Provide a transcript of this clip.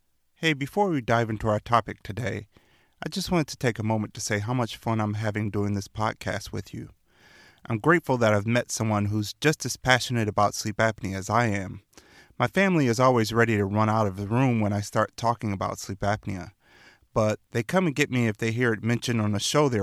Hey, before we dive into our topic today, I just wanted to take a moment to say how much fun I'm having doing this podcast with you. I'm grateful that I've met someone who's just as passionate about sleep apnea as I am. My family is always ready to run out of the room when I start talking about sleep apnea, but they come and get me if they hear it mentioned on a show they're